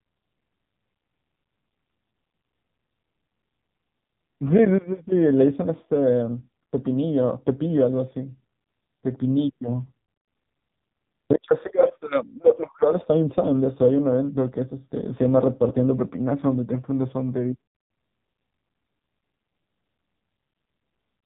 Sí, sí, sí, sí, le dicen este pepinillo, pepillo, algo así. Pepinillo. De hecho, sí, hasta lo- los creadores también saben de eso. Hay un evento que es este, se llama Repartiendo Pepinas, donde te enfrentas a un débil.